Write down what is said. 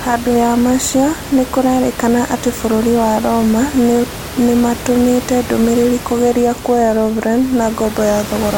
Handũ ya macio, nĩkũrerĩkana atĩ bũrũri wa Roma nĩmatũmĩte ndũmĩrĩri kũgeria kwoya Lovren na ngombo ya thogora